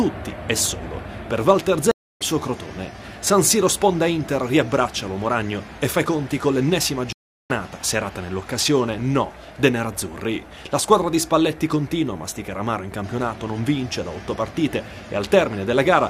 tutti e solo per Walter Zeng suo Crotone. San Siro sponda Inter riabbraccia l'uomo ragno e fa i conti con l'ennesima giornata, serata nell'occasione, no, dei nerazzurri. La squadra di Spalletti continua a masticare amaro in campionato, non vince da otto partite e al termine della gara